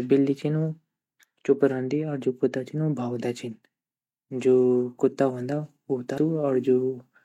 जबकि जू गधा ची ऊ मज़बूत मेहनती वोंदा पर ऊ तेज़ नी वोंदा जू घोड़ा छीन ऊँगी पूँछ लंबी वंदी और जबकि जू गधा ची वेगी पूँछ छोटी वंदी जू गधा ची ऊ भौत ची और जू